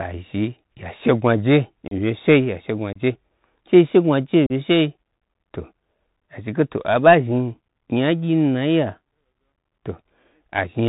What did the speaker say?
ɓa zhni ya shegnwa ɓe n wye shei she yi shegnwaje n wyeshei to ya chige to abazh knyi nya gyii nu nai ye-e to azhni